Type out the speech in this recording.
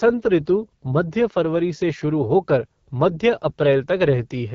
वसंत ऋतु मध्य फरवरी से शुरू होकर मध्य अप्रैल तक रहता